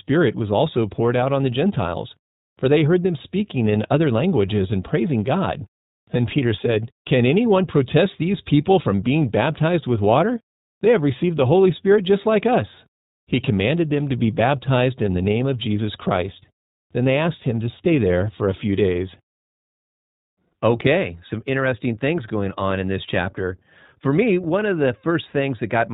Spirit was also poured out on the Gentiles, for they heard them speaking in other languages and praising God. Then Peter said, Can anyone protest these people from being baptized with water? They have received the Holy Spirit just like us. He commanded them to be baptized in the name of Jesus Christ. Then they asked him to stay there for a few days. Okay, some interesting things going on in this chapter. For me, one of the first things that got